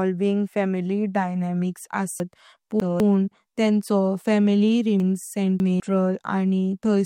Evolving family dynamics आस्तात। पण तेंच्यो फॅमिली रिमेन्स सेंट्रल, आनी